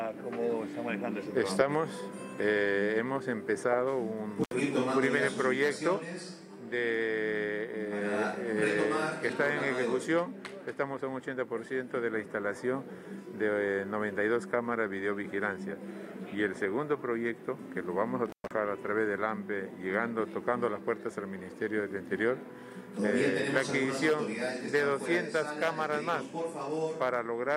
¿cómo estamos manejando ese Estamos, eh, hemos empezado un, primer proyecto de, eh, eh, que está en ejecución estamos a un 80% de la instalación de 92 eh, cámaras de videovigilancia. Y el segundo proyecto, que lo vamos a trabajar a través del AMPE, llegando, tocando las puertas al Ministerio del Interior, eh, la adquisición de 200 cámaras más para lograr,